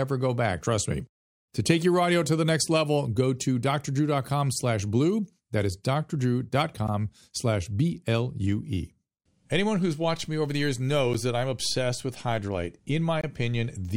never go back. Trust me. To take your audio to the next level, go to drdrew.com slash blue. That is drdrew.com slash B L U E. Anyone who's watched me over the years knows that I'm obsessed with Hydralyte. In my opinion, the